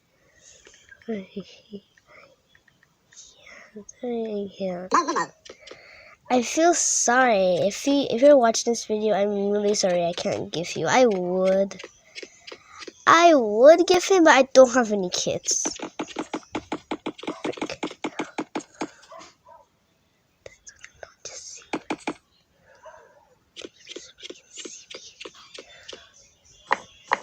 I I can't. I feel sorry. If you if you're watching this video, I'm really sorry I can't give you. I would. I would give him, but I don't have any kids.